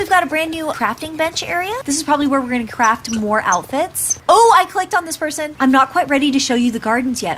we've got a brand new crafting bench area. This is probably where we're gonna craft more outfits. Oh, I clicked on this person. I'm not quite ready to show you the gardens yet.